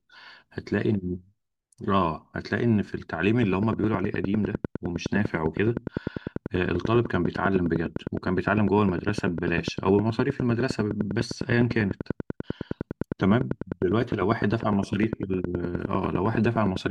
هتلاقي إن آه هتلاقي إن في التعليم اللي هما بيقولوا عليه قديم ده ومش نافع وكده آه، الطالب كان بيتعلم بجد وكان بيتعلم جوه المدرسة ببلاش أو بمصاريف المدرسة ب- بس أيا كانت تمام دلوقتي لو واحد دفع مصاريف ال- اه لو واحد دفع مصاريف